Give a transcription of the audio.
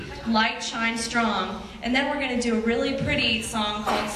Light Shine Strong, and then we're going to do a really pretty song called